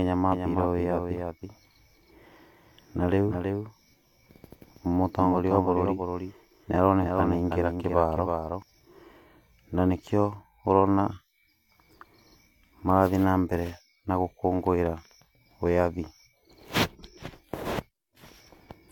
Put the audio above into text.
mabeirwo wĩyathi. Na rĩu, mũtongoria wa bũrũri nĩaroneka nĩaingĩra kĩbaro na nĩkĩo ũrona marathiĩ na mbere na gũkũngũĩra wĩyathi.